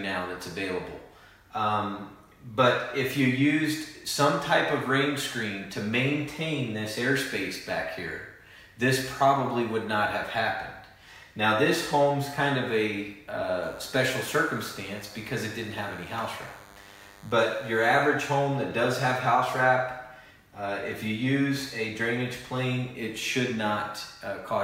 now that's available. Um, but if you used some type of rain screen to maintain this airspace back here, this probably would not have happened. Now this home's kind of a uh, special circumstance because it didn't have any house wrap. But your average home that does have house wrap, uh, if you use a drainage plane, it should not uh, cause